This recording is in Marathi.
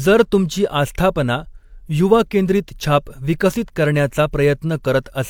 जर तुमची आस्थापना युवा केंद्रित छाप विकसित करण्याचा प्रयत्न करत